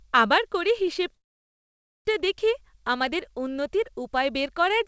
আবার করে হিসাবটা দেখে আমাদের উন্নতির উপায় বের করার